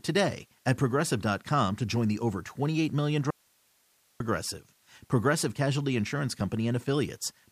today at progressive.com to join the over 28 million Progressive. Progressive Casualty Insurance Company and Affiliates.